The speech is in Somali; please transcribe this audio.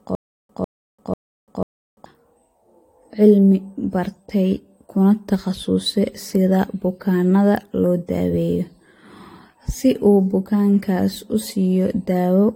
,cilmi bartay kuna takhasusay sida bukannada loo daaweyo .Si uu bukankaas u siiyo daawo